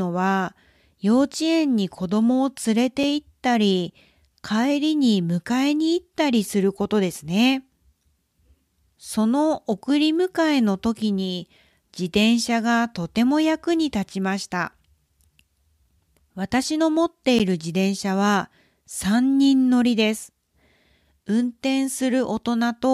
のは、幼稚園に子供を連れて行ったり、帰りに迎えに行ったりすることですね。その送り迎えの時に自転車がとても役に立ちました。私の持っている自転車は3人乗りです。運転する大人